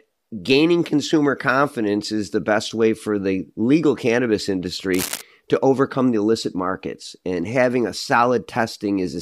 gaining consumer confidence is the best way for the legal cannabis industry to overcome the illicit markets. And having a solid testing is